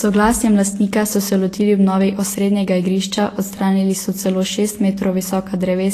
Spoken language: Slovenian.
soglasjem lastnika so se lotili obnove osrednjega igrišča, odstranili so celo šest metrov visoka drevesa